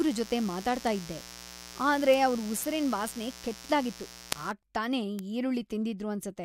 ಜೊತೆ ಮಾತಾಡ್ತಾ ಇದ್ದೆ, ಆದ್ರೆ ಅವ್ರ್‌ ಉಸಿರಿನ್ ವಾಸ್ನೆ‌ ಕೆಟ್ದಾಗಿತ್ತು.. ಆಗ್ತಾನೇ ಈರುಳ್ಳಿ ತಿಂದಿದ್ರು ಅನ್ಸತ್ತೆ..